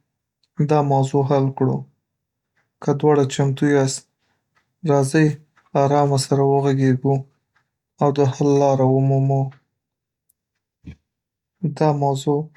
دا موضوع حل کړو که دواړه چمتو یاست، راځئ آرام سره وغږېږو او د حل لاره ومومو دا موضوع